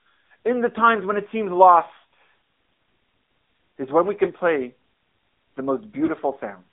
in the times when it seems lost, is when we can play the most beautiful sounds.